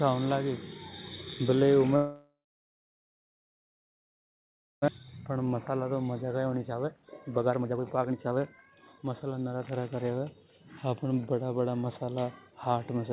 साव नि लगेगी। बलिए उमे पण मसाला तो मजाका ही होनी छावे। बगार मजाकों पाक नि चावे।